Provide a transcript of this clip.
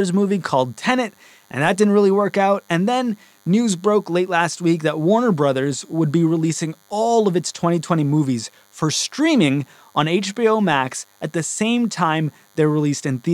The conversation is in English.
movie called Tenet, and that didn't really work out. And then news broke late last week that Warner Brothers would be releasing all of its 2020 movies for streaming on HBO Max at the same time they're released in